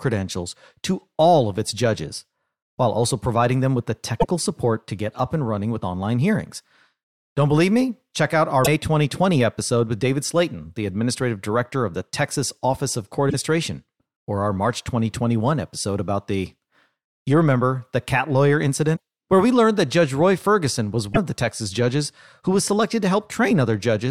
credentials to all of its judges, while also providing them with the technical support to get up and running with online hearings. Don't believe me? Check out our May 2020 episode with David Slayton, the administrative director of the Texas Office of Court Administration, or our March 2021 episode about the, you remember, the cat lawyer incident? Where we learned that Judge Roy Ferguson was one of the Texas judges who was selected to help train other judges